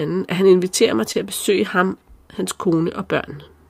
anden, at han inviterer mig til at besøge ham, hans kone og børn.